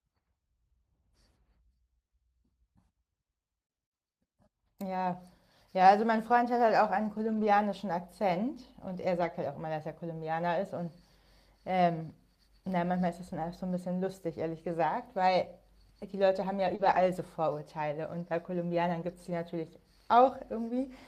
Ja. Ja, also mein Freund hat halt auch einen kolumbianischen Akzent und er sagt halt auch immer, dass er Kolumbianer ist und ähm, na, manchmal ist das dann auch so ein bisschen lustig, ehrlich gesagt, weil die Leute haben ja überall so Vorurteile und bei Kolumbianern gibt es die natürlich auch irgendwie.